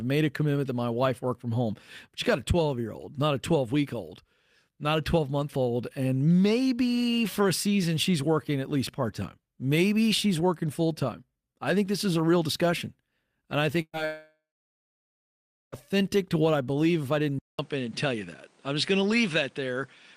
made a commitment that my wife worked from home. But you got a 12 year old, not a 12 week old, not a 12 month old. And maybe for a season, she's working at least part time. Maybe she's working full time. I think this is a real discussion. And I think I, authentic to what I believe if I didn't jump in and tell you that. I'm just going to leave that there. Not